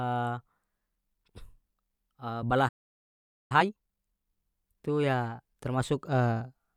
balahai tu ya termasuk